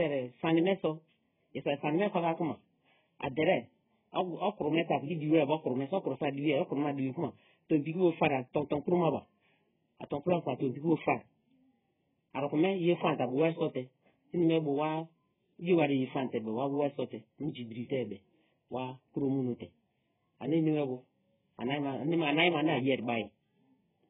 sani me so, ja saki sani me paka kma a derei okro me so a di wer, okro me a diwe kma tomi piki bu fe, a ton ton kro ma ba, a ton kroma kma tom piki bu fe, okon me ye faan te o bo wai so te, eneme bo wa ye bai ye ye faan te bebe, wa bo wai sorte bo minji brii te bebe wa kro mono te ani eneme bo, anie ma, anie ma ani u bai